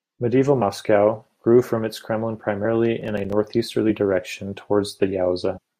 Medieval Moscow grew from its Kremlin primarily in a northeasterly direction, towards the Yauza.